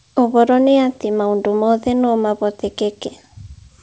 Uhoro ni ati maũndũ mothe no mahotekeke